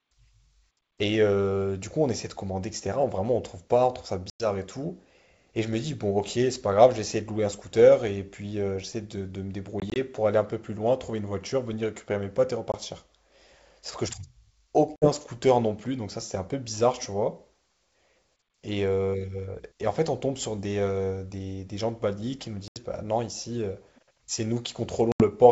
Et euh, du coup, on essaie de commander, etc. On, vraiment, on trouve pas, on trouve ça bizarre et tout. Et je me dis, bon, ok, c'est pas grave, j'essaie de louer un scooter, et puis euh, j'essaie de, de me débrouiller pour aller un peu plus loin, trouver une voiture, venir récupérer mes potes et repartir. Sauf que je trouve aucun scooter non plus, donc ça, c'est un peu bizarre, tu vois. Et, euh, et en fait, on tombe sur des, euh, des, des gens de Bali qui nous disent, bah non, ici, euh, c'est nous qui contrôlons le port,